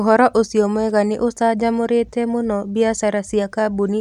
Ũhoro ũcio mwega nĩ ũcanjamũrite mũno biacara cia kambuni